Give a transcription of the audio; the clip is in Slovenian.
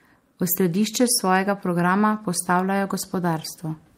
V središče svojega programa postavljajo gospodarstvo.